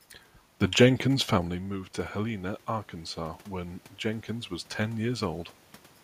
The Jenkins family moved to Helena, Arkansas, when Jenkins was ten years old.